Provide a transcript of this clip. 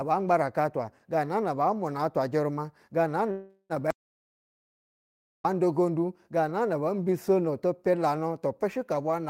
ba ɧgbarak twa, gana na ba muna atwa ujɛruma, ganana bɛ banƌa genƌu, gana na bo mbisono tipila nu tu pishika